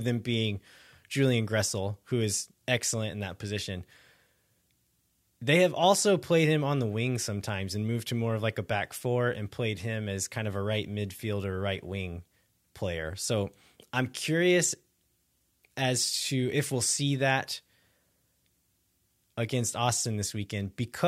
them being Julian Gressel, who is excellent in that position. They have also played him on the wing sometimes and moved to more of like a back four and played him as kind of a right midfielder, right wing player. So I'm curious as to if we'll see that against Austin this weekend because